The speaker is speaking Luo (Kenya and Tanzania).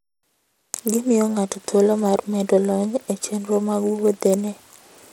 Gimiyo ng'ato thuolo mar medo lony e chenro mag wuodhene.